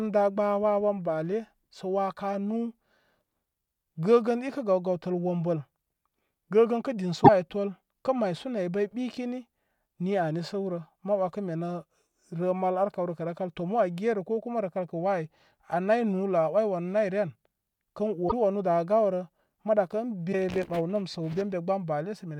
da gbaa waa wan bale sə waa ka nuu. Gəgə sə i kə gaw gawtəl wombəl gəgən kə din sə waa ai tool kə maysu naybay ɓikini nii ani səw rə ma wakə mene erə mal, ar kawrə kə rə kal tomu aa gye rə ko kuma rə kal kə waa ai aa nay nuu lə aa wai wanuu nayrye an. Kən olu wanu a gye rə, ma ɗakə ən bee be ɓaw nəm səw ben bee gbaam bale sə mene